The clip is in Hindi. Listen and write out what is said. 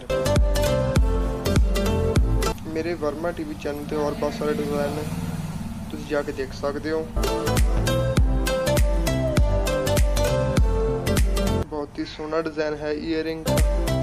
मेरे वर्मा टीवी चैनल पर और बहुत सारे डिज़ाइन हैं तुम तो जाके देख सकते हो बहुत ही सोना डिज़ाइन है इयर